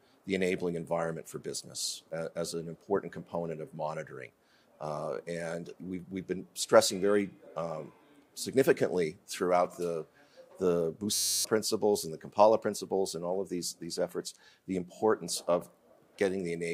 the enabling environment for business uh, as an important component of monitoring. Uh, and we've, we've been stressing very um, significantly throughout the, the Busan principles and the Kampala principles and all of these, these efforts, the importance of getting the enabling